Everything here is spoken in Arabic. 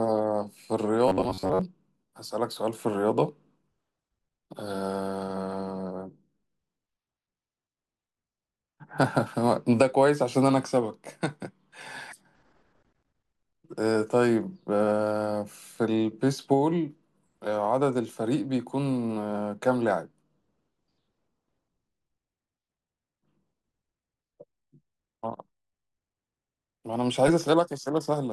في الرياضة مثلا هسألك سؤال في الرياضة آه... ده كويس عشان انا اكسبك آه طيب آه في البيسبول آه عدد الفريق بيكون آه كام لاعب آه، ما انا مش عايز اسالك اسئله سهله